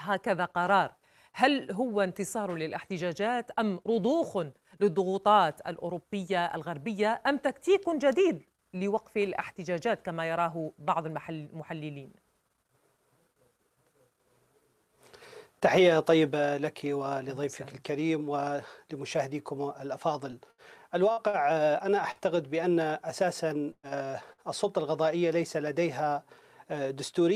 هكذا قرار هل هو انتصار للاحتجاجات أم رضوخ للضغوطات الأوروبية الغربية أم تكتيك جديد لوقف الاحتجاجات كما يراه بعض المحللين تحية طيبة لك ولضيفك الكريم ولمشاهديكم الأفاضل الواقع آه، أنا أعتقد بأن أساسا آه، السلطة القضائية ليس لديها آه، دستوريا